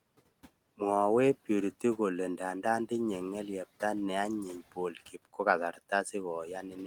Mwawech purity kole ndandan tinye ngelepta ne anyiny paul kiip kasarta si koyan